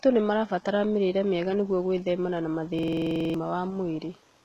nĩmarabatara mĩrĩre mĩega nĩguo gwĩthemana na mathĩna ũgima wa mwĩrĩ